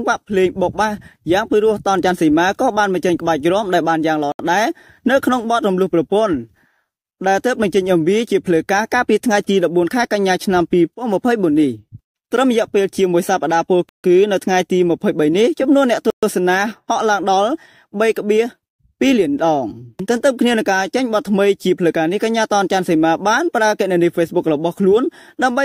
ង្វាក់ភ្លេងបុកបាសយ៉ាងពិរោះតនច័ន្ទសីមាក៏បានបញ្ចេញក្បាច់រាំដែលបានយ៉ាងល្អដែរនៅក្នុងបទរំលោះប្រពន្ធដែលទើបបញ្ចេញ MV ជាផ្លូវការកាលពីថ្ងៃទី14ខែកញ្ញាឆ្នាំ2024នេះ។ត្រឹមរយៈពេលជាមួយសប្តាហ៍ពលគឺនៅថ្ងៃទី23នេះចំនួនអ្នកទស្សនាហក់ឡើងដល់3.2លានដងទន្ទឹមគ្នានឹងការចេញបទថ្មីជាផ្លូវការនេះកញ្ញាតនច័ន្ទសីមាបានប្រើកណនី Facebook របស់ខ្លួនដើម្បី